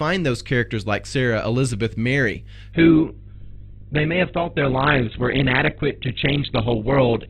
find those characters like Sarah, Elizabeth, Mary, who they may have thought their lives were inadequate to change the whole world,